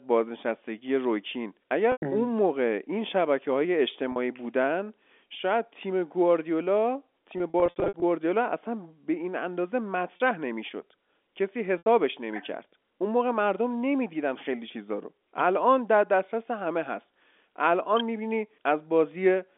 بازنشستگی رویکین اگر اون موقع این شبکه های اجتماعی بودن شاید تیم گواردیولا تیم بارسا گواردیولا اصلا به این اندازه مطرح نمیشد کسی حسابش نمیکرد اون موقع مردم نمیدیدن خیلی چیزا رو الان در دسترس همه هست الان میبینی از بازی